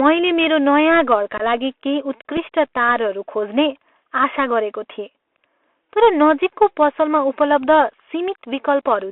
मैले मेरो नयाँ घरका लागि केही उत्कृष्ट तारहरू खोज्ने आशा गरेको थिएँ, तर नजिकको पसलमा उपलब्ध सीमित विकल्पहरू